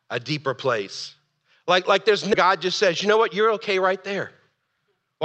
a deeper place. Like, like there's God just says, you know what, you're okay right there. Why